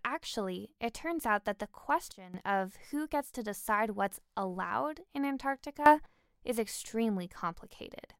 actually, it turns out that the question of who gets to decide what's allowed in Antarctica is extremely complicated.